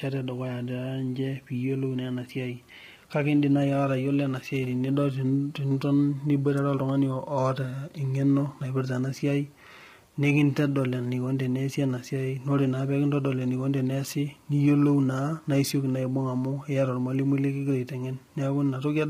edukuya niche pee iyiolou ena siai. Kake idim naaji atayiolo ena siai tiniton niboitare oltungani oota engeno naipitra ena siai, nikintodol enikoni teneesi ena siai, ore naa tenikintodol enikoni teneesi naa iyiolou naa teneeku iyata ormalimui likingira aitengen, inatoki